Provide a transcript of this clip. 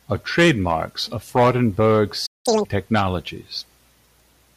are trademarks of Freudenberg Sealing Technologies.